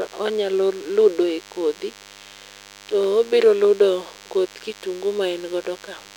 onyalo ludoe kodhi to obiro ludo koth kitungu ma en godo ka.